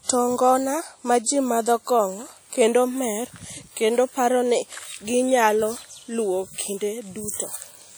to ngona ma ji madhe kong'o kendo mer, kendo aparo ni ginyalo luwa kinde duto.